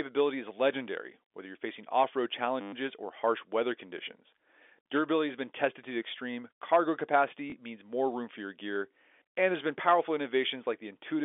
capability is legendary, whether you're facing off road challenges or harsh weather conditions. Durability has been tested to the extreme, cargo capacity means more room for your gear, and there's been powerful innovations like the intuitive